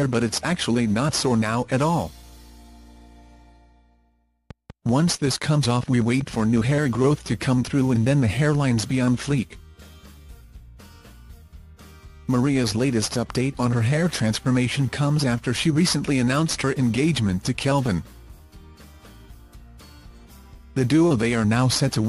but it's actually not sore now at all. Once this comes off we wait for new hair growth to come through and then the hairline's be on fleek. Maria's latest update on her hair transformation comes after she recently announced her engagement to Kelvin. The duo they are now set to